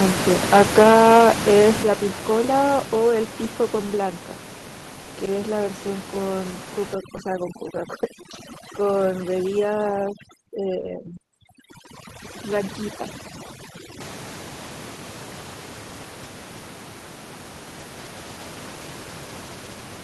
Acá es la piscola o el pisco con blanca, que es la versión con Coca, o sea, con Coca-Cola, con bebidas eh, blanquitas.